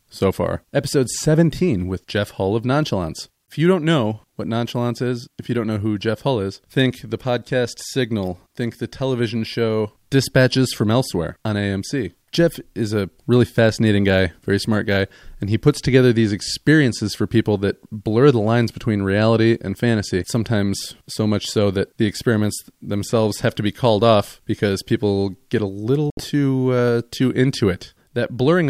so far. Episode 17 with Jeff Hull of Nonchalance. If you don't know what Nonchalance is, if you don't know who Jeff Hull is, think the podcast Signal, think the television show Dispatches from Elsewhere on AMC. Jeff is a really fascinating guy, very smart guy, and he puts together these experiences for people that blur the lines between reality and fantasy, sometimes so much so that the experiments themselves have to be called off because people get a little too uh, too into it. That blurring